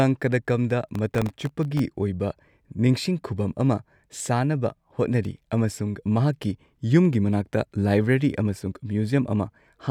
ꯃꯨꯂꯥꯡꯀꯗꯀꯝꯗ ꯃꯇꯝ ꯆꯨꯞꯄꯒꯤ ꯑꯣꯢꯕ ꯅꯤꯡꯁꯤꯡ ꯈꯨꯚꯝ ꯑꯃ ꯁꯥꯅꯕ ꯍꯣꯠꯅꯔꯤ, ꯑꯃꯁꯨꯡ ꯃꯍꯥꯛꯀꯤ ꯌꯨꯝꯒꯤ ꯃꯅꯥꯛꯇ ꯂꯥꯏꯕ꯭ꯔꯦꯔꯤ ꯑꯃꯁꯨꯡ ꯃ꯭ꯌꯨꯖꯤꯌꯝ ꯑꯃꯥ